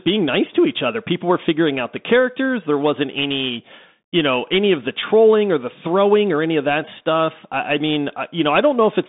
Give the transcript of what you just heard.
being nice to each other. People were figuring out the characters. There wasn't any, you know, any of the trolling or the throwing or any of that stuff. I, I mean, I, you know, I don't know if it's